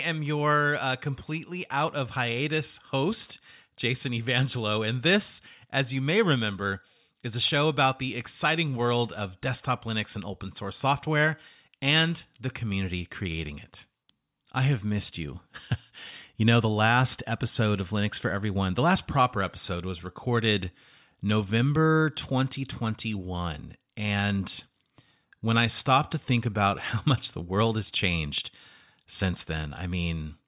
am your uh, completely out of hiatus host, Jason Evangelho, and this, as you may remember, is a show about the exciting world of desktop Linux and open source software and the community creating it. I have missed you. you know, the last episode of Linux for Everyone, the last proper episode was recorded November 2021. And when I stop to think about how much the world has changed since then. I mean,